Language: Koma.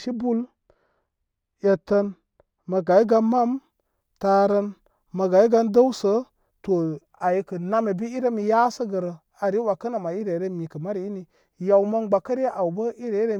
bul ettən mə gay gan mam, tarən mə gay gan dəwsən to aykə nama bi irem yasəgərə, ar i wəkənə mə ay ire ren mikə mari ini yaw mən gbəkəre aybə irey ren